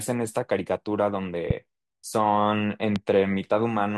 es en esta caricatura donde son entre mitad humanos